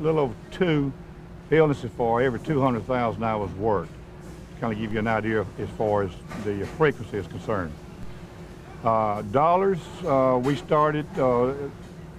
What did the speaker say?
little over two illnesses for every 200,000 hours worked. kind of give you an idea as far as the frequency is concerned. Uh, dollars, uh, we started uh,